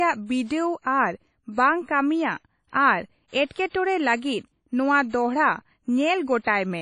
ᱨᱮᱭᱟᱜ ᱵᱤᱰᱟᱹᱣ ᱟᱨ ᱵᱟᱝ ᱠᱟᱹᱢᱤᱭᱟᱜ ᱟᱨ ᱮᱴᱠᱮᱴᱚᱬᱮ ᱞᱟᱹᱜᱤᱫ ᱱᱚᱣᱟ ᱫᱚᱦᱲᱟ ᱧᱮᱞ ᱜᱚᱴᱟᱭ ᱢᱮ